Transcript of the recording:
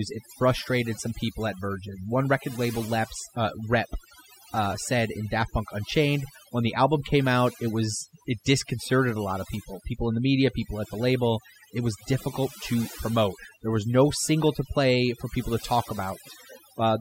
it frustrated some people at Virgin. One record label leps, uh, rep uh, said in Daft Punk Unchained. When the album came out, it was it disconcerted a lot of people, people in the media, people at the label. It was difficult to promote. There was no single to play for people to talk about. Uh,